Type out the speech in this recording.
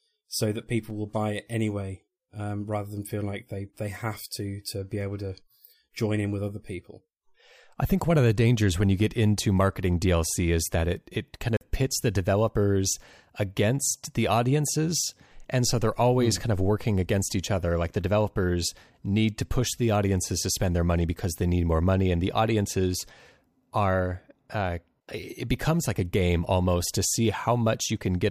so that people will buy it anyway, um, rather than feel like they, they have to, to be able to join in with other people. I think one of the dangers when you get into marketing DLC is that it, it kind of pits the developers against the audiences and so they're always mm. kind of working against each other. Like the developers need to push the audiences to spend their money because they need more money, and the audiences are. Uh, it becomes like a game almost to see how much you can get